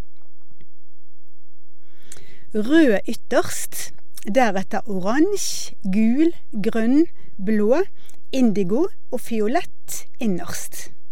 Rød ytterst, deretter oransje, gul, grønn, blå, indigo og fiolett innerst.